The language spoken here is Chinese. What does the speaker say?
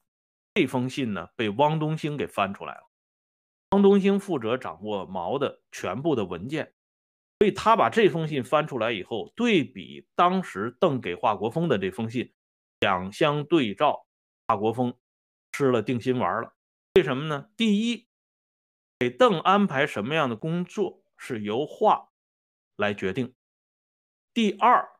”这封信呢，被汪东兴给翻出来了。汪东兴负责掌握毛的全部的文件。所以他把这封信翻出来以后，对比当时邓给华国锋的这封信，两相对照，华国锋吃了定心丸了。为什么呢？第一，给邓安排什么样的工作是由华来决定；第二，